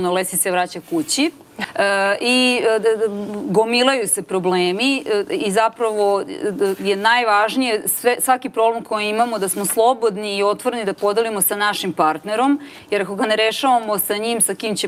ono, lesi se vraća kući. E, i e, gomilaju se problemi e, i zapravo je najvažnije sve, svaki problem koji imamo da smo slobodni i otvorni da podelimo sa našim partnerom, jer ako ga ne rešavamo sa njim, sa kim ćemo